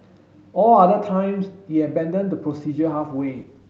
all other times it abandoned the procedure halfway